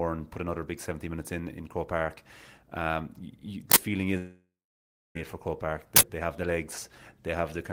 and put another big 70 minutes in in Croke Park? um, you, the feeling is made for Croke Park, that they have the legs, they have the kind